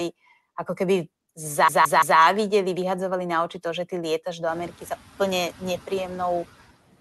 ako keby závideli, vyhadzovali na oči to, že ty lietaš do Ameriky za úplne nepríjemnou